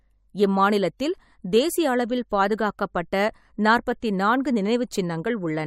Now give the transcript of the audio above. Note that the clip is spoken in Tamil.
இம்மாநிலத்தில் தேசிய அளவில் பாதுகாக்கப்பட்ட நாற்பத்தி நான்கு நினைவுச் சின்னங்கள் உள்ளன.